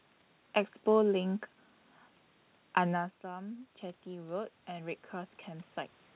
Expo LINK Arnasalam Chetty Road and Red Cross Campsite